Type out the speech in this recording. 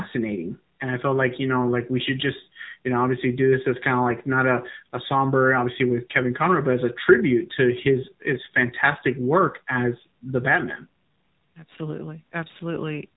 fascinating. And I felt like, you know, like we should just, you know, obviously do this as kind of like not a, a somber, obviously with Kevin Conroy, but as a tribute to his his fantastic work as the Batman. Absolutely. Absolutely.